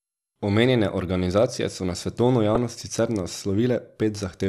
Omenjene organizacije so na svetovno javnost sicer naslovile pet zahtev.